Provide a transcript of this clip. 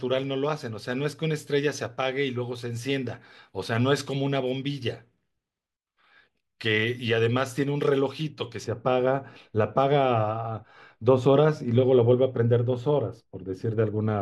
natural no lo hacen, o sea, no es que una estrella se apague y luego se encienda, o sea, no es como una bombilla, que, y además tiene un relojito que se apaga, la apaga dos horas y luego la vuelve a prender dos horas, por decir de alguna,